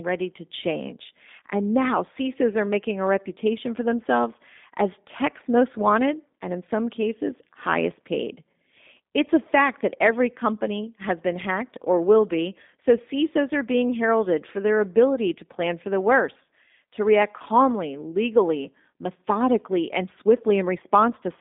ready to change. And now CISOs are making a reputation for themselves as tech's most wanted and in some cases, highest paid. It's a fact that every company has been hacked or will be, so CISOs are being heralded for their ability to plan for the worst, to react calmly, legally, methodically, and swiftly in response to